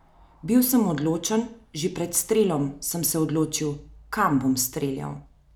Bil sem odločen, že pred strelom sem se odločil, kam bom streljal.